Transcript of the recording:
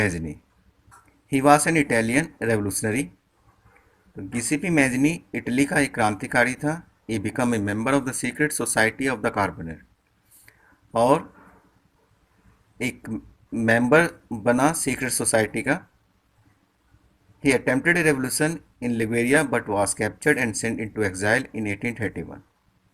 Mazzini he was an Italian revolutionary तो Giuseppe Mazzini Italy का एक क्रांतिकारी था he become a member of the secret society of the Carbonari और एक मेंबर बना सीक्रेट सोसाइटी का he attempted a revolution in Liberia but was captured and send in to exile in eighteen thirty one